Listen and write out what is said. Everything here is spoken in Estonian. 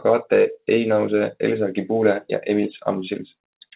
Agate Einause, Elza Cibule ja Emils Amsils.